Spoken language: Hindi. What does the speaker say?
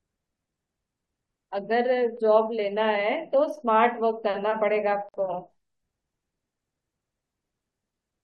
अगर जॉब लेना है तो स्मार्ट वर्क करना पड़ेगा आपको